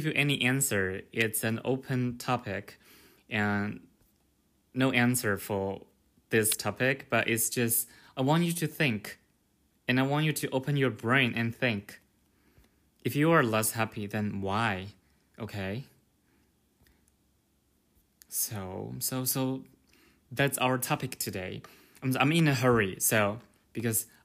you any answer, it's an open topic and no answer for this topic, but it's just I want you to think and I want you to open your brain and think. If you are less happy, then why? Okay? So, so, so that's our topic today. I'm, I'm in a hurry, so because